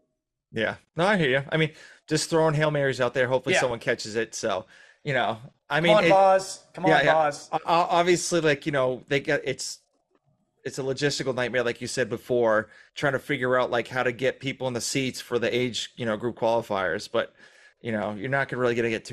Yeah. No, I hear you. I mean, just throwing Hail Marys out there. Hopefully yeah. someone catches it. So, you know, I mean, come on, it, Come yeah, on, yeah. Obviously, like, you know, they get it's it's a logistical nightmare, like you said before, trying to figure out like how to get people in the seats for the age, you know, group qualifiers. But, you know, you're not gonna really gonna get too